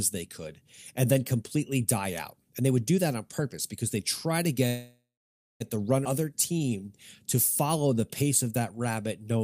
as they could, and then completely die out. And they would do that on purpose because they try to get the runners other team to follow the pace of that rabbit, knowing